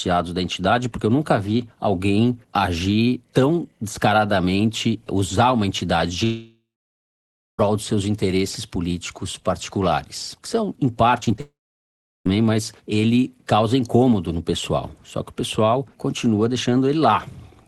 associados da entidade, porque eu nunca vi alguém agir tão descaradamente, usar uma entidade de prol dos seus interesses políticos particulares, que são em parte interesses também, mas ele causa incômodo no pessoal. Só que o pessoal continua deixando ele lá.